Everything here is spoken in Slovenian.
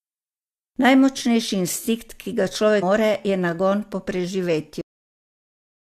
Najmočnejši instinkt, ki ga človek premore, je nagon po preživetju.